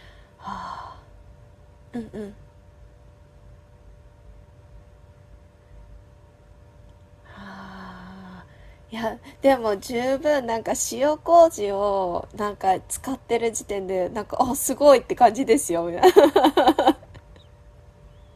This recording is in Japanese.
はあ、うんうん。はあ。いや、でも十分なんか塩麹をなんか使ってる時点で、なんか、あ、すごいって感じですよ。みたいな